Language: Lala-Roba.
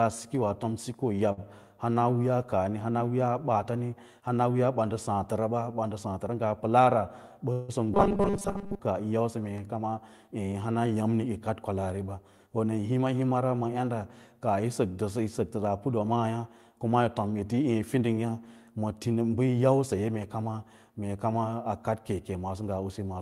kaas siki a tom sikooyab hana wiiya kaahni hana wiiyo a ɓaata ni hana wiiya ɓandə saãfəraba, bamdəsaã təra ngaa pəkaara bə sə gwang- gwangsa u kaah yin yausə mee kama mee hana ya’mni yi kad kwalaariɓa, wa’ nən hima himara yadda kaah yi sək təsə sək tə sə a put wa maaya kuma yi tom tə eẽ fidingyà ma tinima u yin yau mue kama, mee kaama a kad keke ngaa usui a